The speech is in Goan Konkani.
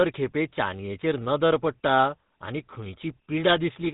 खेपे चानयेचेर नदर पडटा, आनी खंयची पिडा दिसली काय